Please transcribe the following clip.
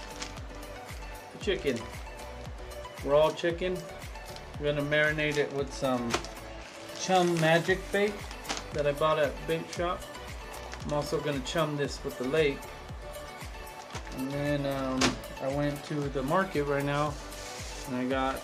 the chicken. Raw chicken. We're gonna marinate it with some Chum Magic bait that I bought at Bench Shop. I'm also going to chum this with the lake. And then um, I went to the market right now and I got